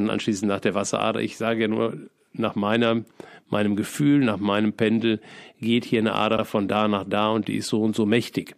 dann anschließend nach der Wasserader. Ich sage ja nur, nach meiner, meinem Gefühl, nach meinem Pendel geht hier eine Ader von da nach da und die ist so und so mächtig.